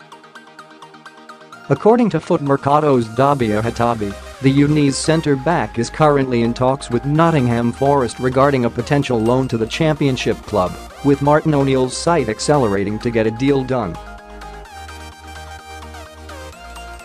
According to Foot Mercato's Dahbia Hattabi, the Udinese centre-back is currently in talks with Nottingham Forest regarding a potential loan to the championship club, with Martin O'Neill's site accelerating to get a deal done.